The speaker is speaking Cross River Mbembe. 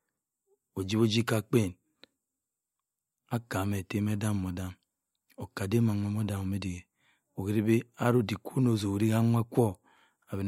ojip-ojip ka akpen. akam etem-odam-odam. okka dam wa nwo odagh 'm ndiek. okwuribi ase-odiek kwu nna oturi gu nwa kwa abenebe